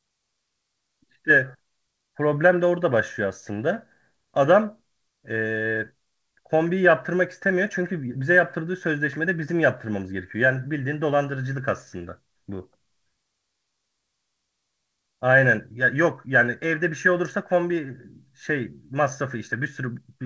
İşte problem de orada başlıyor aslında. Adam eee kombiyi yaptırmak istemiyor çünkü bize yaptırdığı sözleşmede bizim yaptırmamız gerekiyor. Yani bildiğin dolandırıcılık aslında bu. Aynen. Ya yok yani evde bir şey olursa kombi şey masrafı işte bir sürü